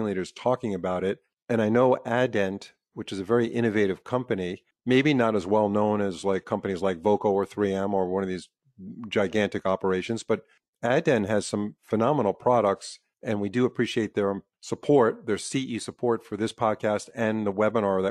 leaders talking about it. And I know AdDent, which is a very innovative company, maybe not as well known as like companies like Voco or 3M or one of these gigantic operations, but AdDent has some phenomenal products and we do appreciate their support, their CE support for this podcast and the webinar that